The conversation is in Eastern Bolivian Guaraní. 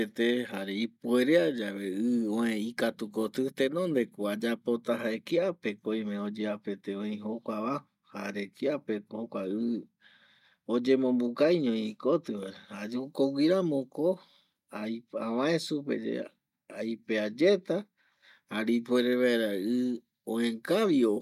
jare ipuerea yave ɨ oe ikatu kotɨ tenonde ko ayapota jae kia pe ko oime oyeapete oi jokua va jare kiape ko jokua ɨ oyemombuka iño oi ikotɨ va jaema jokogui ramo ko aikua avae supe yae aipea yeta jare ipuere vaera ɨ oe kavi